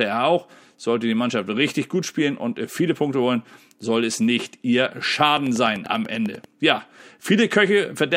er auch, sollte die Mannschaft richtig gut spielen und viele Punkte holen, soll es nicht ihr Schaden sein am Ende. Ja, viele Köche verderben